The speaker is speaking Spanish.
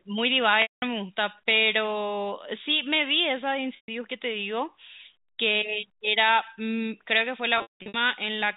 muy diva, no me gusta, pero sí, me vi esa de Insidious que te digo, que era, mm, creo que fue la última en la